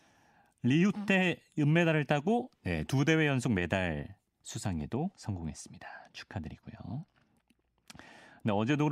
리우 때 은메달을 따고 네, 두 대회 연속 메달 수상에도 성공했습니다. 축하드리고요. 네, 어제도